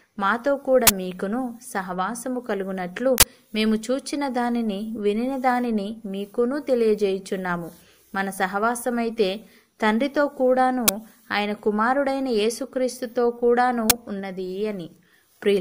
మాతో కూడా మీకును సహవాసము కలుగునట్లు మేము చూచిన దానిని వినిన దానిని మీకును తెలియజేయుచున్నాము మన సహవాసమైతే తండ్రితో కూడాను ఆయన కుమారుడైన యేసుక్రీస్తుతో కూడాను ఉన్నది అని